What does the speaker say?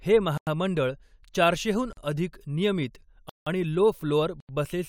हे महामंडळ चारशेहून अधिक नियमित आणि लो फ्लोअर बसेस